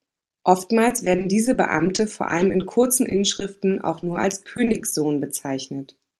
Oftmals werden diese Beamte, vor allem in kurzen Inschriften auch nur als „Königssohn“ bezeichnet.